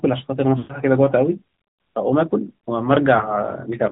اكل عشان خاطر انا بصراحه كده جوعت قوي فاقوم اكل ولما ارجع آه، نكمل